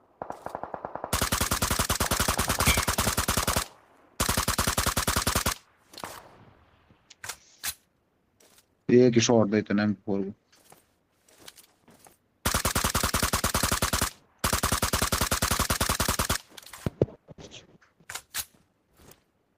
एक शॉट दे तो name four को